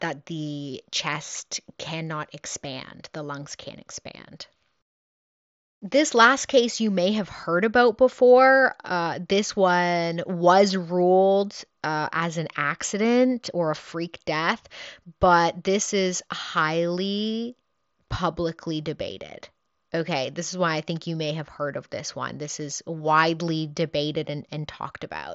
that the chest cannot expand, the lungs can't expand. This last case you may have heard about before. Uh, this one was ruled uh, as an accident or a freak death, but this is highly publicly debated. Okay, this is why I think you may have heard of this one. This is widely debated and, and talked about.